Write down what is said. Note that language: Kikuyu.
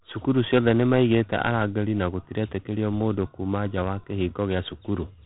Cũkũrũĩnĩ cĩothe nĩmaĩgĩte arangĩrĩ na gũtĩretĩkĩrĩo mũndũ kũma nja wa kĩhĩngo gĩa cukuru